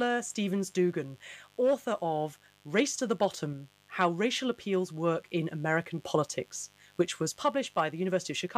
Stephens-Dougan, author of Race to the Bottom How Racial Appeals Work in American Politics, which was published by the University of Chicago